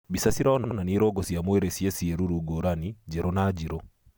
Mbica cĩronania ĩrũngo cia mwĩrĩ cie cĩeruru ngũrani njerũ na njĩrũ.